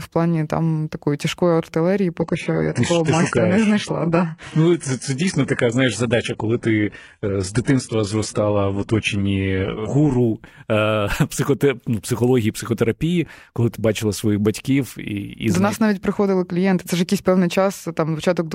в плані там такої тяжкої артилерії поки що я ти, такого ти майстра шукаєш. не знайшла. Да. Ну це, це дійсно така знаєш задача, коли ти е, з дитинства зростала в оточенні гуру е, психоте... Ну, психології, психотерапії, коли ти бачила своїх батьків і і до знай... нас навіть приходили клієнти. Це ж якийсь певний час, там початок